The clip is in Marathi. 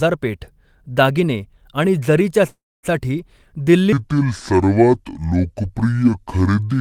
बाजारपेठ, दागिने आणि जरीच्या साड्यांसाठी दिल्लीतील सर्वात लोकप्रिय खरेदी